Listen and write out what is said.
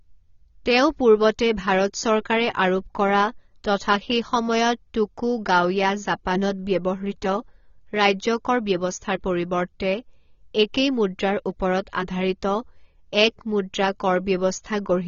তেওঁ পূৰ্বতে ভাৰত চৰকাৰে আৰোপ কৰা তথা সেই সময়ত টোকুগাওয়া জাপানত ব্যৱহৃত ৰাজ্যকৰ ব্যৱস্থাৰ পৰিৱৰ্তে একেই মুদ্ৰাৰ ওপৰত আধাৰিত এক মুদ্ৰা কৰ ব্যৱস্থা গঢ়ি